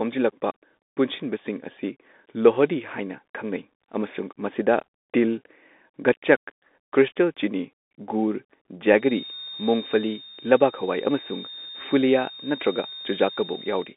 ꯈꯣꯝꯖꯤꯜꯂꯛꯄ ꯄꯨꯟꯁꯤꯟꯕꯁꯤꯡ ꯑꯁꯤ ꯂꯣꯍꯔꯤ ꯍꯥꯏꯅ ꯈꯪꯅꯩ ꯑꯃꯁꯨꯡ ꯃꯁꯤꯗ ꯇꯤꯜ, ꯒꯆꯆꯛ, ꯀ꯭ꯔꯤꯁꯇꯦꯜ ꯆꯤꯅꯤ, ꯒꯨꯔ ꯖꯦꯒꯔꯤ, ꯃꯨꯡꯐꯂꯤ ꯂꯩꯕꯥꯛꯍꯋꯥꯏ ꯑꯃꯁꯨꯡ ꯐꯨꯂꯤꯌꯥ ꯅꯠꯇ꯭ꯔꯒ ꯆꯨꯖꯥꯛ ꯀꯕꯣꯛ ꯌꯥꯎꯔꯤ꯫